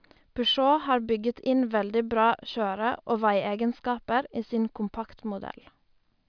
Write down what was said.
Peugeot har bygget inn veldig bra kjøre- og veiegenskaper i sin kompaktmodell.